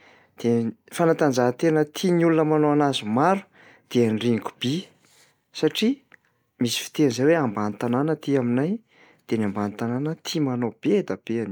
dia- fanatanjahatena tian'ny olona manao anazy maro dia ny rugby satria misy fiteny izay hoe ambany tanàna aty aminay de ny ambany tanàna tia manao be da be